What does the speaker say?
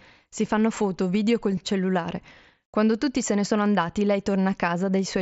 Si fanno foto, video col cellulare. Quando tutti se ne sono andati, lei torna a casa dai suoi